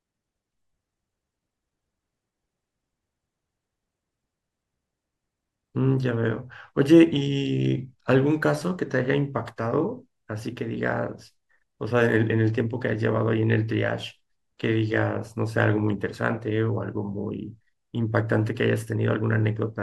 Mm, ya veo. Oye, ¿y algún caso que te haya impactado? Así que digas, o sea, en el, en el tiempo que has llevado ahí en el triage, que digas, no sé, algo muy interesante o algo muy impactante que hayas tenido, alguna anécdota,